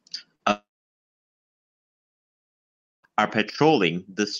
A are patrolling the